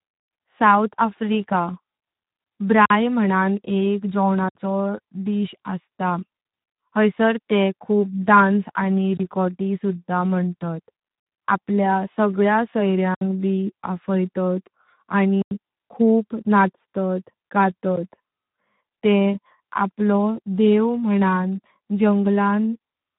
South Africa. ब्राई मानन एक जोवनाचो दिस असता। हैसर ते खूप डान्स आणि रिकोती सुधा मुनतात, आपल्या सगळ्या सैर्यांग ब आफैतत आणि खूप नाचतात गातात, ते आपलो देव मानन जुँगलेआं